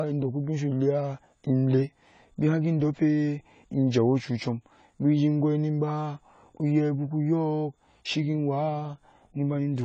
in doku obisule ba heŋ gai dope in jah chichum beki jehje igoh ni ba uhɛ beku utok shi gai wa ni bani